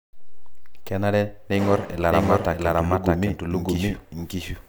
kenare neing'or ilaramatak entulugumi inkishu.